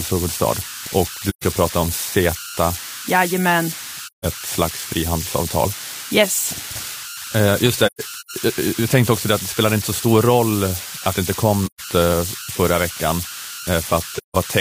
huvudstad. Och du ska prata om CETA. Jajamän. Ett slags frihandelsavtal. Yes. Eh, just det, jag tänkte också att det spelade inte så stor roll att det inte kom något förra veckan. Eh, för att var tänkt